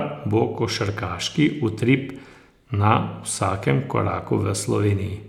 bo košarkarski utrip na vsakem koraku v Sloveniji.